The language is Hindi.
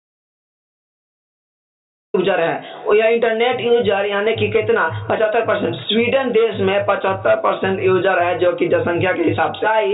यूजर है या इंटरनेट यूजर यानी कि कितना पचहत्तर परसेंट स्वीडन देश में पचहत्तर परसेंट यूजर है जो कि जनसंख्या के हिसाब से गाइज